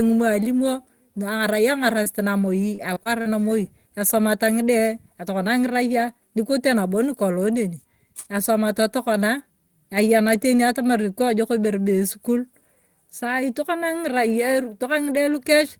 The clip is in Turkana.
ng'imwalimo erai ang'arasu namoi akwar anamoi, nikol nabo neni. esomata tokona. ayena teni atamai kwa ejok iberebe esukul sai tokona ngiraya irukito ka ngide lukech